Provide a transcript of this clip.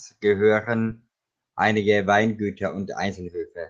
gehören einige Weingüter und Einzelhöfe.